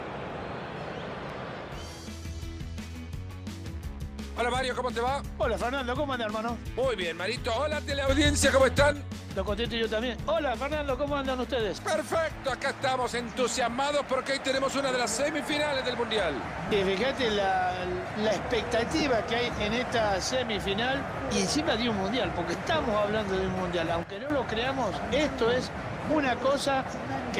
Hola Mario, ¿cómo te va? Hola Fernando, ¿cómo anda hermano? Muy bien, Marito. Hola teleaudiencia, ¿cómo están? Lo contento yo también. Hola Fernando, ¿cómo andan ustedes? Perfecto, acá estamos entusiasmados porque hoy tenemos una de las semifinales del Mundial. Y fíjate la, la expectativa que hay en esta semifinal y encima de un Mundial, porque estamos hablando de un Mundial. Aunque no lo creamos, esto es una cosa